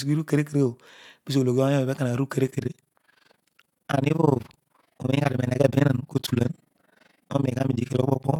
ezira iru kere kere bho pezo ologhi ooy ooy obho wa wu kere kere, anobha bh uroiwn ghadio roeheghe behaan kotulan horein gha roidikake okpo